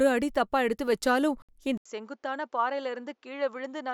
அடி தப்பா எடுத்து வச்சாலும், இந்த செங்குத்தான பாறையில இருந்து கீழ விழுந்து நான்